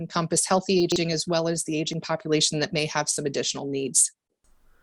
encompass healthy aging as well as the aging population that may have some additional needs.